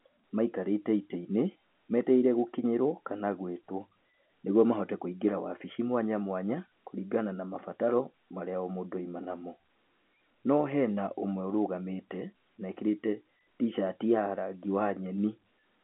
Maikarĩte itĩ-inĩ, metereire gũkinyĩrwo kana gwĩtwo mahote kũingĩra wabici mwaya mwanya kũringana na mabataro marĩa o mũndũ auma namo. No hena ũmwe ũrũgamĩte na ekĩrĩte T-shirt ya rangi wa nyeni.